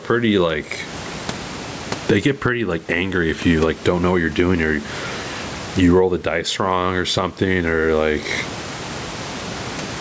pretty like they get pretty like angry if you like don't know what you're doing or you roll the dice wrong or something or like